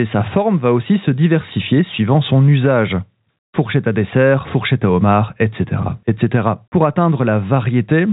et sa forme va aussi se diversifier suivant son usage. Fourchette à dessert, fourchette à homard, etc., etc. Pour atteindre la variété,